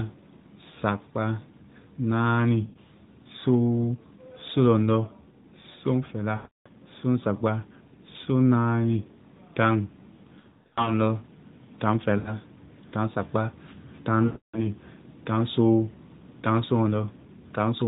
Sakpaa. Naaní. Soou. Soŋlɔndɔ́. Soŋfɛ́lá. Soŋsakpaa. Sɔŋ náani. Taŋ. Taŋ lɔndɔ́. Taŋ fɛ́la. Taŋ sakpá. Taŋ Taŋ soou. Taŋ sɔŋlɔndɔ́. Taŋ sɔŋ